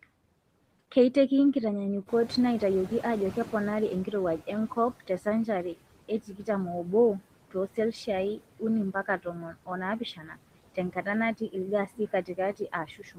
Keiteki nkitanyaanyukot naitayioki ajo keponari enkirowauj enkop tesenchari e tikitam oobo tooselshia uni mpaka tomon onaapishana tenkata natii ilgaasi katitkati aashu shumata.